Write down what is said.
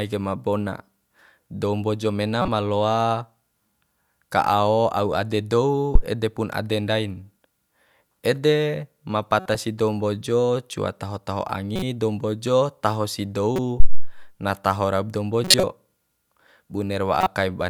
kaib ma bona dou mbojo mena ma loa ka ao au ade dou ede pun ade ndain ede ma pata si dou mbojo cua taho taho angi dou mbojo taho si dou na taho raup dou mbojo buner wa'a kaib